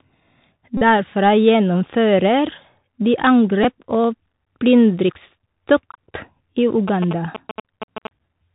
Derfra gjennomfører de angrep og plyndringstokt i Uganda.